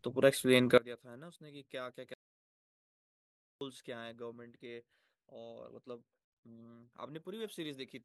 तो पूरा एक्सप्लेन कर दिया था है ना उसने कि क्या क्या कैसे होल्स क्या हैं गवर्नमेंट के और मतलब हम्म, आपने पूरी वेब सीरीज देखी थी